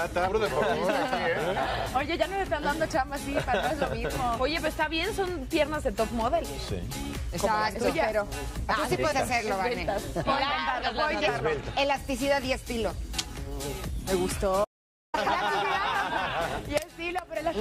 candidata, Oye, ya me están dando chamba así, para no es lo mismo. Oye, pero está bien, son piernas de top model. Sí. Exacto, pero ah, tú sí podrías hacerlo, Vane. tienes elasticidad y estilo. Me gustó. y estilo, pero